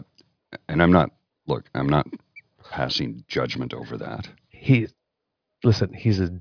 and I'm not. Look, I'm not passing judgment over that. He listen, he's a